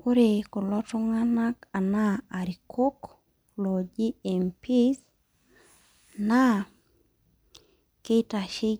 Ore kulo tunganak anaa arikok looji mpiis naa keitasheki